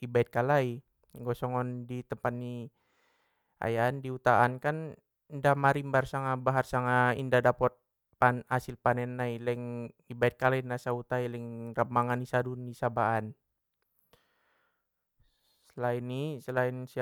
i baen kalai, anggo songon tempat ni ayah an i huta an kan, inda marimbar sanga bahat sanga inda dapot tan hasil panen nai leng i baen kalai na huta i leng mangan i sadun i saba an, selain- i selain